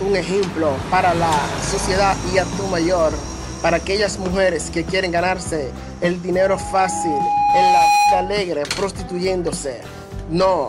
un ejemplo para la sociedad y Atomayor, mayor, para aquellas mujeres que quieren ganarse el dinero fácil en la vida alegre prostituyéndose. No,